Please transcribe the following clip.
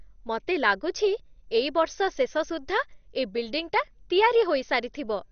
ମତେ ଲାଗୁଛି ଏଇ ବର୍ଷ ଶେଷ ସୁଦ୍ଧା ଏ ବିଲ୍ଡିଂଟା ତିଆରି ହେଇସାରିଥିବ ।